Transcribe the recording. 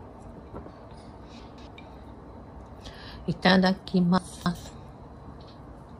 いただきます。